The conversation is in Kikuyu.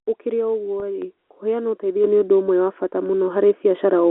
Gũkĩrĩ ũguo-rĩ, kũheana ũteithio nĩ ũndũ ũmwe wa bata mũno harĩ biacara